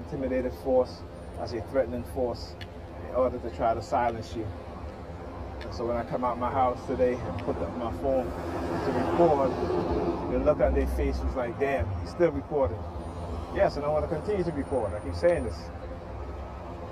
intimidative force as a threatening force in order to try to silence you. And so when I come out my house today and put up my phone to record, the look on their face was like, damn, he's still recording. Yes, and I want to continue to record. I keep saying this.